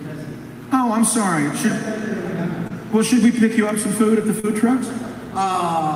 Oh, I'm sorry. Should, well, should we pick you up some food at the food trucks? Uh,